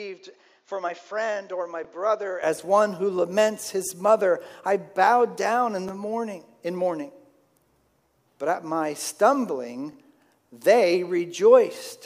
for my friend or my brother, as one who laments his mother. I bowed down in the morning, in mourning. But at my stumbling, they rejoiced